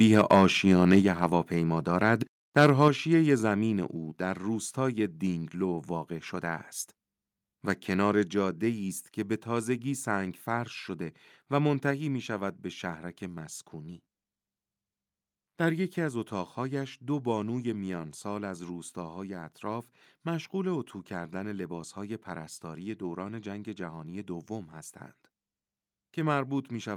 آشیانه ی هواپیما دارد در حاشیه زمین او در روستای دینگلو واقع شده است و کنار جاده است که به تازگی سنگ فرش شده و منتهی می شود به شهرک مسکونی. در یکی از اتاقهایش دو بانوی میان سال از روستاهای اطراف مشغول اتو کردن لباسهای پرستاری دوران جنگ جهانی دوم هستند که مربوط می شود